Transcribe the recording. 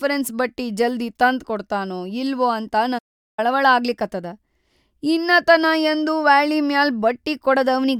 Conference ಬಟ್ಟಿ ಜಲ್ದಿ ತಂದ್ಕೊಡ್ತಾನೋ ಇಲ್ವೋ ಅಂತ ನಂಗ ಕಳವಳ ಆಗ್ಲಿಕತ್ತದ. ಇನ್ನಾತನಾ ಯಂದೂ ವ್ಯಾಳಿ ಮ್ಯಾಲ್ ಬಟ್ಟಿಕೊಡದ್ ಅವ್ನಿಗಿ